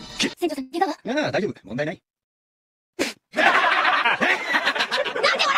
船長さ怪我はああ大丈夫問題ないなんで笑っ